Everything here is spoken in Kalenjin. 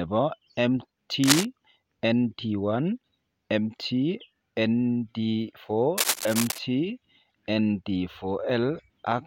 nebo MT ND1, MT ND4, MT ND4L, ak